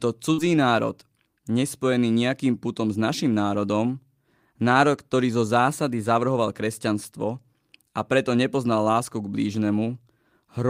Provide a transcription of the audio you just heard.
cudzí národ, nespojený nejakým putom s našim národom, národ, ktorý zo zásady zavrhoval kresťanstvo a preto nepoznal lásku k blížnemu,